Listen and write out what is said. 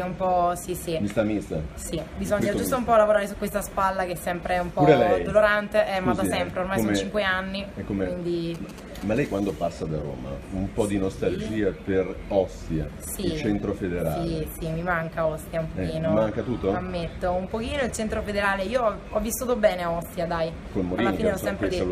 un po', sì sì. Mista mista. Sì, bisogna Tutto giusto mista. un po' lavorare su questa spalla che è sempre un po' dolorante, eh, ma da sempre, ormai come, sono 5 anni. E come? Quindi ma lei quando passa da Roma, un po' di nostalgia per Ostia, sì. il centro federale? Sì, sì, mi manca Ostia un eh, pochino. Eh, manca tutto? Ammetto, un pochino il centro federale. Io ho, vissuto bene a Ostia, dai. Col Morino, Alla fine l'ho sempre detto,